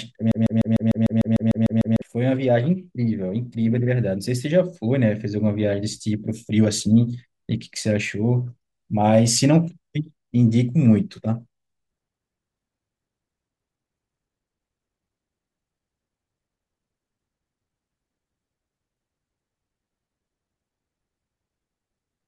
que é minha- que Foi uma viagem incrível, incrível de verdade. Não sei se você já foi, né? Fez alguma viagem desse tipo, frio assim, e o que, que você achou. Mas se não, foi, indico muito, tá?